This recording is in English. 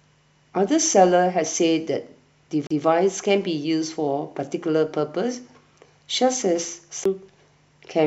other sellers have said the device can be used for particular purposes such as starting